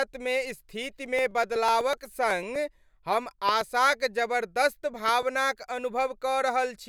भारतमे स्थितिमे बदलावक सङ्ग हम आशाक जबर्दस्त भावनाक अनुभव कऽ रहल